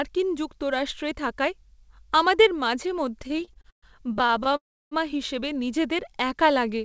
মার্কিন যুক্তরাষ্ট্রে থাকায়, আমাদের মাঝেমধ্যেই বাবা মা হিসেবে নিজেদের একা লাগে